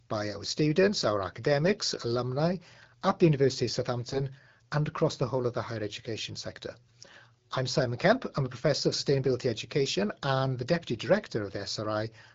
by our students, our academics, alumni at the University of Southampton and across the whole of the higher education sector. I'm Simon Kemp. I'm a Professor of Sustainability Education and the Deputy Director of the SRI